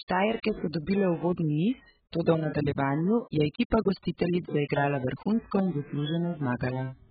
Štajerke so dobile uvodni niz, toda v nadaljevanju je ekipa gostiteljic zaigrala vrhunsko in zasluženo zmagala.